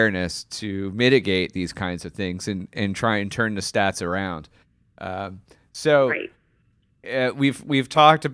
awareness to mitigate these kinds of things and and try and turn the stats around. Uh, so. Right. Uh, we've we've talked